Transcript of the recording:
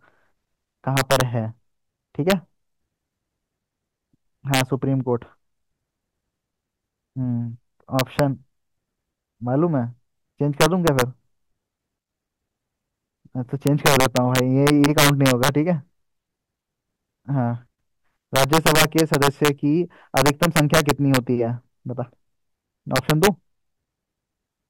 कहाँ पर है ठीक है हाँ सुप्रीम कोर्ट हम्म ऑप्शन मालूम है चेंज कर दूँ क्या फिर तो चेंज कर देता हूँ भाई ये ये काउंट नहीं होगा ठीक है हाँ राज्यसभा के सदस्य की अधिकतम संख्या कितनी होती है बता ऑप्शन दूं